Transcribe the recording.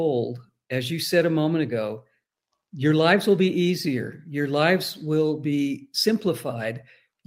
told as you said a moment ago your lives will be easier your lives will be simplified